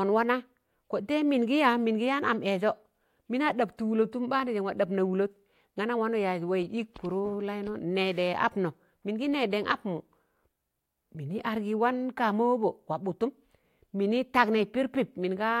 mọn wana kọ tẹ min gi ya mingi yaan am ẹẹjọ mini wa dabtụ wụlọtụm ḅaanụ jẹ, n'dabna wụlọt nga nan wa nọ yaz waiz ik pụrụ lainọ n nẹẹdẹ apnọ, min gi nẹẹdẹn apmụ, mini argi wan kama wabọ waḅụdtụm, mini tagni pir pip min ga